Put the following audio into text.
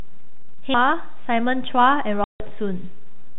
Heng Hwa Simon Chua and Robert Soon